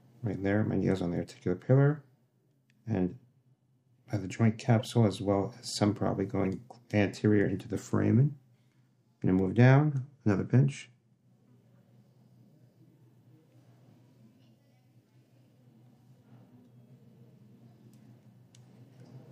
Right there, my needle's on the articular pillar and by the joint capsule as well as some probably going anterior into the foramen. Gonna move down, another pinch.